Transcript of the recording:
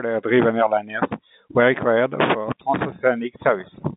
propeller-driven airliners were required for transoceanic service.